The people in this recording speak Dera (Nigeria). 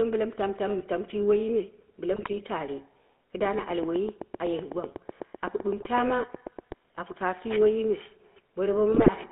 mu tamu, mu tamu tai woyima bila ma tai tare kɨda na al woyi a yeni gwang, aku ɗɨm taama aku ta tai woyimi, borabo mama aku